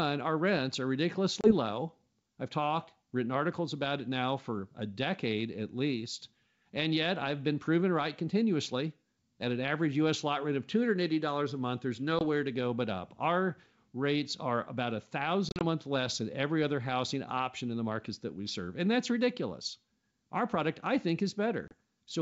our rents are ridiculously low. I've talked, written articles about it now for a decade at least, and yet I've been proven right continuously. At an average US lot rate of $280 a month, there's nowhere to go but up. Our rates are about a thousand a month less than every other housing option in the markets that we serve. And that's ridiculous. Our product, I think, is better. So